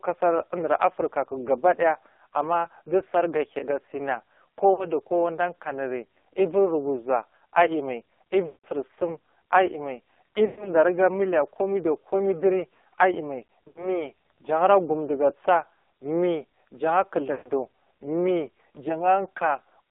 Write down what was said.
ukase unu afuri caku ba gabadaya amma duwo suri gahiya ga sina kowa da kowa dowu a kanuri uviri rugu zuwaa ayimai uviri suri jum ayi mai dowu aruga muliya koman da komai duri ayi mai jan ara gudowu ga tsa migyi jan a kudu weduwo miyyi jan akakowa